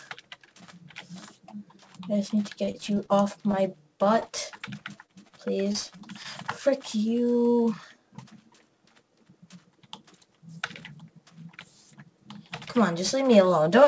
I just need to get you off my butt, please. Frick you. Come on, just leave me alone. Don't